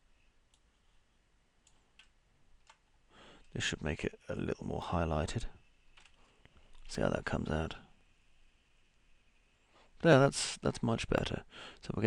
This should make it a little more highlighted. See how that comes out. There, that's that's much better. So we're